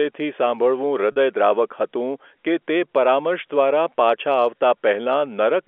સાંભળવું હૃદયદ્રાવક હતું કે તે પરામર્શ દ્વારા પાછા આવતા પહેલા